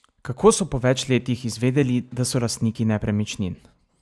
Kako so po več letih izvedeli, da so lastniki nepremičnin?